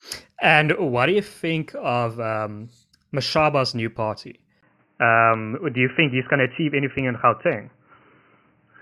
And what do you think of um, Mashaba's new party? Um, do you think he's going to achieve anything in Gauteng?